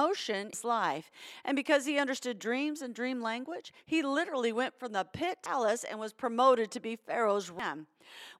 promotion his life. And because he understood dreams and dream language, he literally went from the pit palace and was promoted to be Pharaoh's right man.